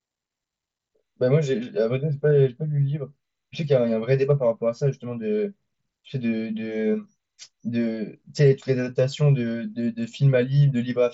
Bah moi, j'ai, j'ai- à vrai dire, j'ai pas, j'ai pas lu le livre. Je sais qu'il y a, un il y a un vrai débat par rapport à ça, justement, de, tu sais, de, de, de, tu sais, toutes les adaptations de, de, de film à livre, de livre à